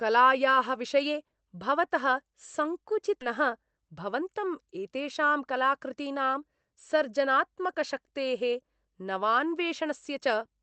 कलायाः विषये भवतः संकुचितं मनः भवन्तं एतेषां कलाकृतीनां सर्जनात्मकशक्तेः नवान्वेषणस्य च